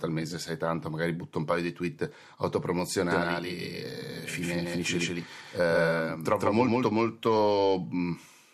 al mese, sai tanto, magari butto un paio di tweet autopromozionali e eh, fine, finisce lì. Ehm, trovo molto molto mh, mm,